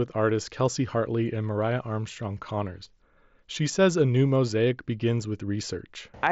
with artists Kelsey Hartley and Mariah Armstrong Connors. She says a new mosaic begins with research.